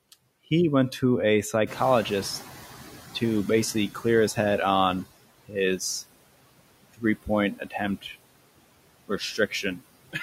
he went to a psychologist to basically clear his head on his three point attempt restriction.